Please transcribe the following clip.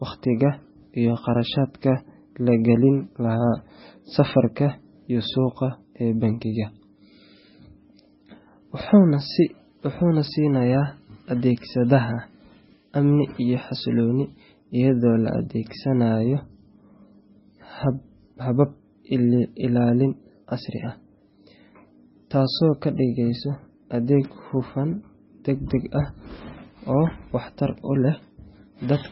waqtiga iyo kharashaadka la gelin lahaa safarka iyo suuga ee bangiga, wuxuuna siinayaa adeegsadeha amni iyo xasilooni iyadoo la adeegsanayo habab ilaalin casri ah. Taasoo ka dhigaysa adeeg hufan, degdeg ah, oo waxtar u leh dadka.